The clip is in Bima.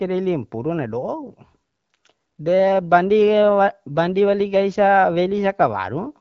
ke dei limpuru na do'o ku de bandi kai bandi wali kaisa weli sa kawarung